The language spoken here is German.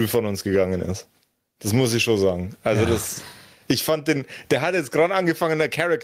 von uns gegangen ist. Das muss ich schon sagen. Also ja. das ich fand den, der hat jetzt gerade angefangen, einen Character